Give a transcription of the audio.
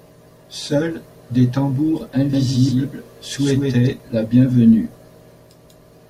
Seuls des tambours invisibles souhaitaient la bienvenue.